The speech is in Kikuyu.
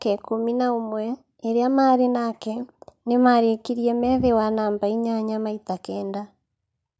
ikumi na umwe ĩrĩa maarĩ nake, nĩmarĩkirie me thĩ wa namba inyanya maita kenda